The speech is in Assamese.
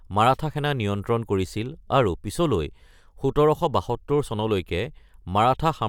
মাৰাঠা সেনা নিয়ন্ত্ৰণ কৰিছিল আৰু পিছলৈ ১৭৭২ চনলৈকে মাৰাঠা